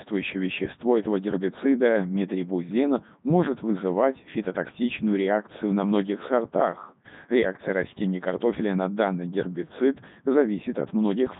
Действующее вещество этого гербицида, метрибузин, может вызывать фитотоксичную реакцию на многих сортах. Реакция растений картофеля на данный гербицид зависит от многих